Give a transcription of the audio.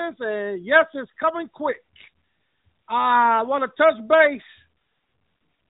And yes, it's coming quick. I want to touch base.